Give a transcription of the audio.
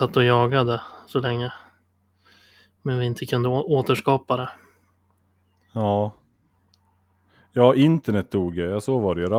satt och jagade så länge. Men vi inte kunde återskapa det. Ja. Ja, internet dog ju. Ja, så var det ju.